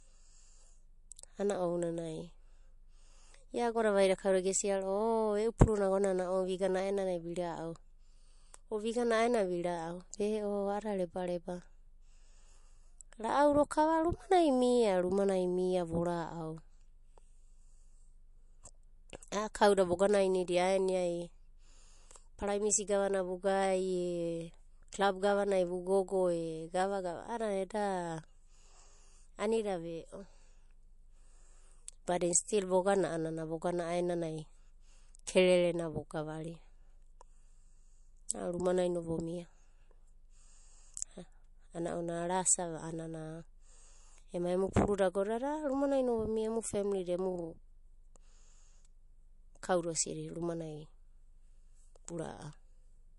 A'ana ounanai ia agoda vaida kauda gesia ro'ava o e'u puruna agonana ounanai vigana a'aenanai vira'au o vigana a'aenanai vira'au. Ve'o a'ada rebareba ra'auda okava rumanai mia rumanai mia vo ra'au. A'a kauda voganainidia aeniai paraimisi gavana vugai e klab gavanai vugogo e gavagava anana eda anida ve'o, badina stil vogana a'ana a'aenanai kererena vogavara. Ana ounanai rumanai no vomia ana ounana arasa a'anana ema emu pururna agonana, rumanai no vomia femlida emu kauda osidi rumanai vura'a.